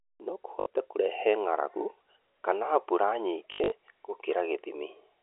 no kũhote kũrehe ng'aragu kana mbura nyingĩ gũkĩra gĩthimi,